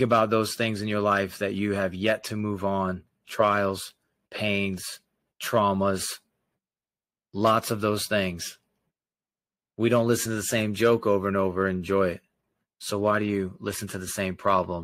about those things in your life that you have yet to move on trials, pains, traumas, lots of those things. We don't listen to the same joke over and over and enjoy it. So, why do you listen to the same problem